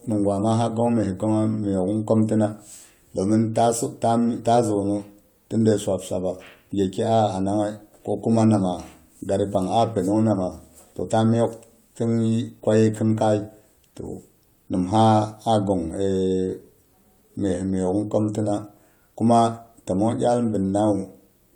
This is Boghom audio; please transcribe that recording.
mingwa ma ha gong mes gongha miyogh khomtina an ta zonnu dei swap swabba ki a anangye ko kuma nama gari pang a pinung nama to ta miyok mhi yi kwa yin khin kayi to nimha ha gong mah miyokn khom tana kuma timong iyal bin wu